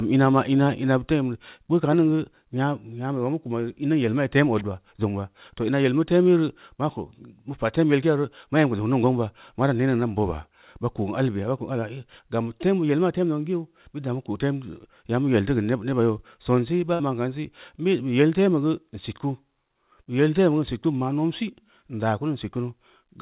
ina ma ina-ina butu am bu kanin gu’u nya-nyam mu kuni yegi ini yelma tem ot wa joŋ wa’a toh ina yel mu’u tem ni yegu’u mak’o mu pa tem yelkeye ma em ku joŋ niŋ, gong ba’a marenne niŋ bo’o’ ba’a’ ma kon albeya ma kən ala gam tem ‘i’ yelma tém oʒeŋ diʊ bit ya n-mu ko tém-gam yel tu’u ko neba yo, sonsɛ bəa maá kan sɨ be i yel témgu’u əm sitku, ‘i’ yel temigu’u in sitkunu i’ ma nimsi ndakunu in sitkunu